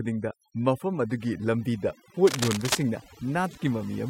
ꯈꯨꯗꯤꯡꯗ ꯃꯐꯝ ꯑꯗꯨꯒꯤ ꯂꯝꯕꯤꯗ ꯄꯣꯠ ꯌꯣꯟꯕꯁꯤꯡꯅ ꯅꯥꯠꯀꯤ ꯃꯃꯤ